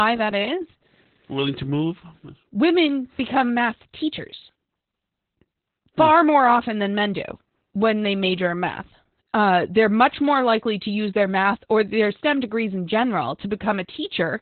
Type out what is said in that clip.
why that is? Willing to move? Women become math teachers far more often than men do when they major in math. Uh, they're much more likely to use their math or their STEM degrees in general to become a teacher